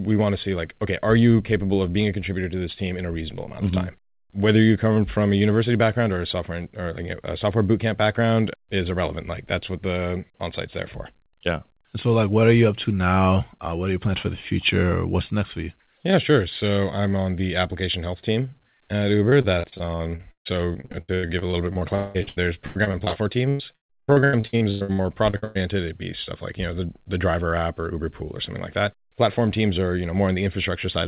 we want to see like, okay, are you capable of being a contributor to this team in a reasonable amount of mm-hmm. time? Whether you come from a university background or a software or like a software bootcamp background is irrelevant. Like that's what the on there for. Yeah. So like, what are you up to now? Uh, what are your plans for the future? What's next for you? Yeah, sure. So I'm on the application health team at Uber that's on. So you know, to give a little bit more clarification, there's program and platform teams. Program teams are more product oriented. It'd be stuff like you know the the driver app or Uber Pool or something like that. Platform teams are you know more on the infrastructure side